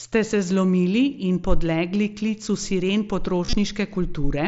Ste se zlomili in podlegli klicu siren potrošniške kulture?